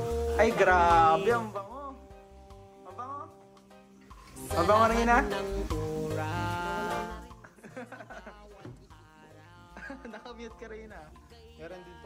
Ay, grabe, ang bango. Ang bango? Ang bango rin na? Nakamute ka rin ah. Meron din